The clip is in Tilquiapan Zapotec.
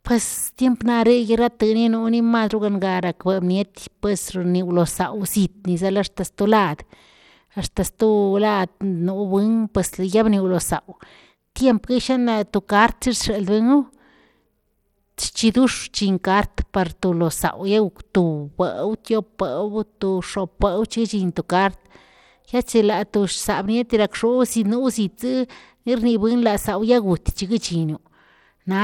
Pues tiempnarenirat yeninonimarcho garakwemietch pues sinorisauts yizilaxtobtostad axta stolate nowin pues yabli nos', tiempo keshinato archeseldawnoꞌo, chchidox̱ꞌshinꞌ gart par tolo sawꞌoctuweꞌe, otiwap, wtox̱opauch, chechintokar, yechilartosaꞌak yetirakxozꞌ noziꞌtzeꞌe yirribuinlas oyagotchgəyino,